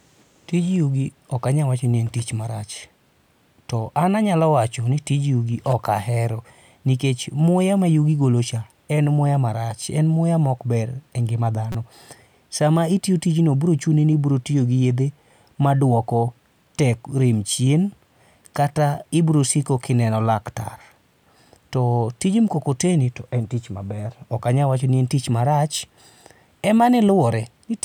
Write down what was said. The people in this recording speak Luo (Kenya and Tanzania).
Tij yugi ok anyal wacho ni en tich marach, to an anyalo wacho ni tij yugi ok ahero nikech muya mayugi golocha en muya marach, en muya maok ber engima dhano. Sama itiyo tijno biro chuni ni itiyo gi yedhe maduoko rem chien kata ibiro siko ka ineno laktar. To tij mukokoteni to en tich maber, ok anyal wacho ni orach, en mana ni luwore ni